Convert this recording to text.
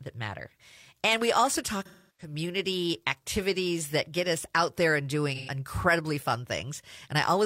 that matter. And we also talk community activities that get us out there and doing incredibly fun things. And I always